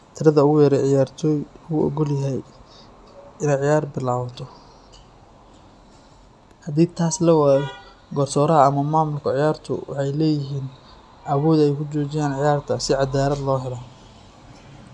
tirada ugu yar ee ciyartoy lagu oggol yahay in ciyar bilaabato, haddii taas la waayo, garsooraha ama maamulka ciyartu waxay leeyihiin awood ay ku joojiyaan ciyarta si cadaalad loo helo.